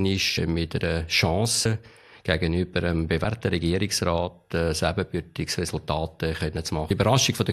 ist mit einer Chance, gegenüber einem bewährten Regierungsrat ein äh, ebenbürtiges Resultat äh, können zu machen. Die Überraschung von der